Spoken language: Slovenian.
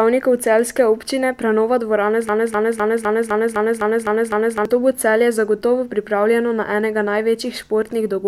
predstavnikov celjske občine prenova Dvorane zato bo Celje zagotovo pripravljeno na enega največjih športnih